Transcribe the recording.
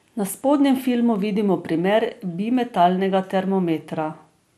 Na spodnjem filmu vidimo primer bimetalnega termometra.